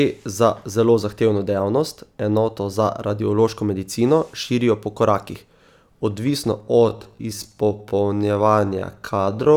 za zelo zahtevno dejavnost, enoto za radiološko medicino širijo po korakih, odvisno od izpopolnjevanja kadrov,